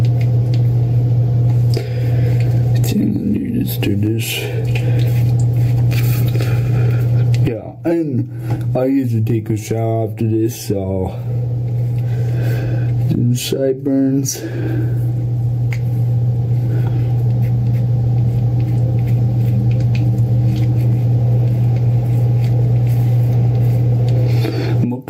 It's in here, just do this yeah, and I usually take a shower after this, so and sideburns. I'm looking